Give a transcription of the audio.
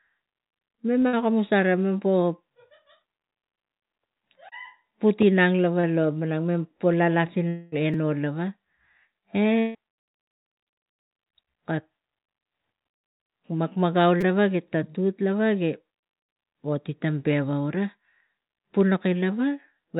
mem a kamus tara mem poh put inang eno malang mem poh lelas inang eh kak makmagau gi tatut lava ot ta beva uva pimaki lava